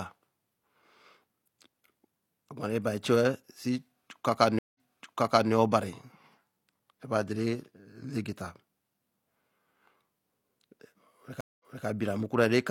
Agwaru bai sii chuz ɔkaka nɛɛ ɔbari anyɔ ba de rɛ elegeta. Wereka bira mmu kurɛ ruɛka